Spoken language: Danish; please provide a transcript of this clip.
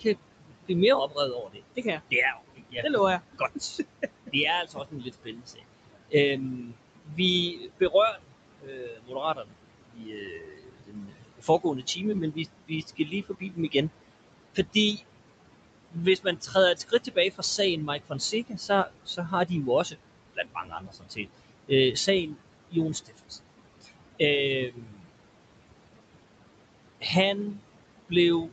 kan blive mere oprevet over det. Det kan jeg. Det er jo... Ja, det lover jeg. Godt. Det er altså også en lidt spændende sag. Ja. Øhm, vi berørte øh, moderaterne i øh, den øh, foregående time, men vi, vi skal lige forbi dem igen. Fordi hvis man træder et skridt tilbage fra sagen Mike Fonseca, så, så har de jo også, blandt mange andre sådan set, øh, sagen Jon Steffensen. Øh, han blev